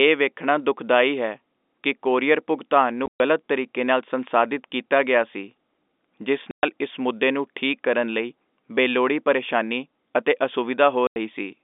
ਇਹ ਵੇਖਣਾ ਦੁਖਦਾਈ ਹੈ ਕਿ ਕੋਰੀਅਰ ਭੁਗਤਾਨ ਨੂੰ ਗ਼ਲਤ ਤਰੀਕੇ ਨਾਲ ਸੰਸਾਧਿਤ ਕੀਤਾ ਗਿਆ ਸੀ, ਜਿਸ ਨਾਲ ਇਸ ਮੁੱਦੇ ਨੂੰ ਠੀਕ ਕਰਨ ਲਈ ਬੇਲੋੜੀ ਪਰੇਸ਼ਾਨੀ ਅਤੇ ਅਸੁਵਿਧਾ ਹੋ ਰਹੀ ਸੀ।